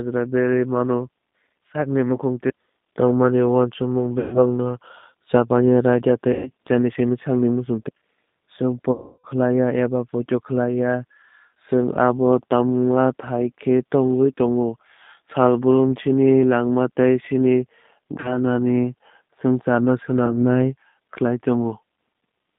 majra berwi mano. Sakni mukhungtwui tongmani uansukmung bebakno chapnai raida tei jani simi sakni muchungtwi. Chwng khlai ya eba poito khlai ya chwng abo tongma hai khe tongwi tongo. Salbrum chini langma tei chini ganani swngcharno swnamnai khlaiwi tongo.